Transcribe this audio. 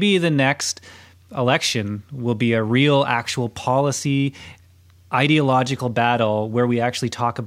the next election will be a real, actual policy, ideological battle where we actually talk